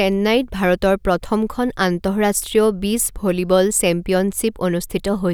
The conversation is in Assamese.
চেন্নাইত ভাৰতৰ প্ৰথমখন আন্তঃৰাষ্ট্ৰীয় বীচ ভলীবল চেম্পিয়নশ্বিপ অনুষ্ঠিত